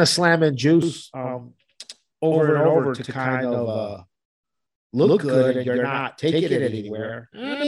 of slamming juice um, over and over to kind of uh, look good, and you're not taking it anywhere. Eh,